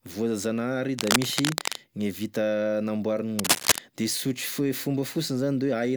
voazanahary da misy gne vita namboarign'olo de sotry fo e fomba fosiny